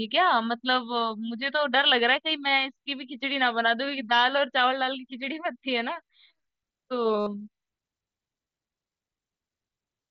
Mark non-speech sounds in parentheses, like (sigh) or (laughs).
क्या मतलब अ, मुझे तो डर लग रहा है कहीं मैं इसकी भी खिचड़ी ना बना दूं क्योंकि दाल और चावल दाल की खिचड़ी (laughs) बनती है ना तो